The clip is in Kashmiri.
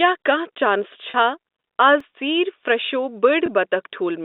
کیٛاہ کانٛہہ چانس چھا لیٹر اَز ژیٖرؠ فرٛٮ۪شو بٔڑۍ بطخ ٹھوٗل